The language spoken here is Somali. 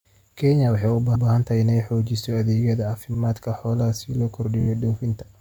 Kenya waxay u baahan tahay inay xoojiso adeegyada caafimaadka xoolaha si loo kordhiyo dhoofinta.